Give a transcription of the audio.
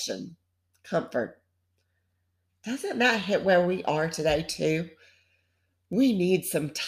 comfort. Doesn't that hit where we are today, too? We need some